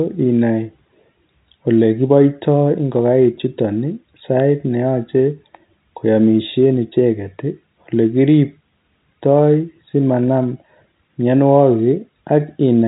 inai ole kibaitaa ingogaeiik chutoon ii sait netachei koyamisheen ichegeet olekiriptai simanaam mianwagik aginai